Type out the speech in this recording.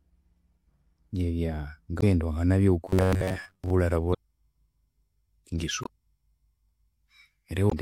Ngebya ngabughe indi wanganabya ighukwire ngobulhwere ngesukali. Eribugha indi